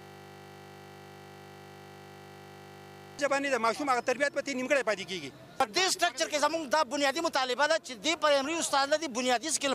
وجه باندې د ماشوم هغه تربیت پته نیمګړی پاتې کیږي په دې سټرکچر کې زموږ دا بنیادی مطالبه ده چې د پرایمري استاد لدی بنیادی سکل